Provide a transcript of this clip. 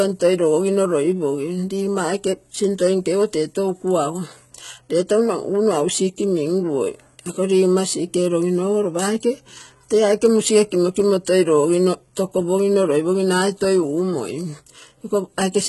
toi logogino loipogim. Ligomma aike sintoi nkogo te tou kuago. Le touno ugunu ausiki minguoi, ako ligomma siki eloginogo lopa aike te aike musige kimokiuo toi logogino tokopogino loipogim, nagau toi umoin. Iko aike